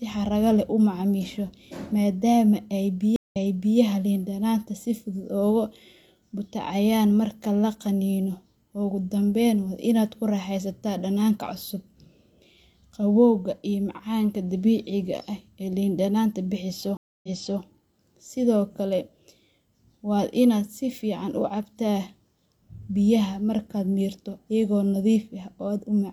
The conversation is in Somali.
xarrago leh u macaamisho, maadaama ay biyaha lin dhananta si fudud uga butaacayaan marka la qaniino. Ugu dambeyn, waa inaad ku raaxaysataa dhadhanka cusub, qabowga iyo macaanka dabiiciga ah ee lin dhananta bixiso. Sidokale waa inaad si fican u cabta biyaha markad mirto iyago nadif ah, oo aad u